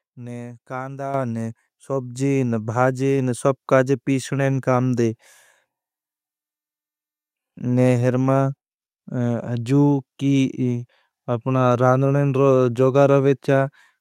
कांदा, सबजी, भाजी न सब काजे पीशने न काम देई। ने हेरमा जू की अपना रादवनें जोगा रवेचा